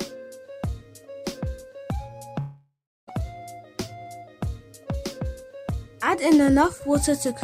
Add in enough water to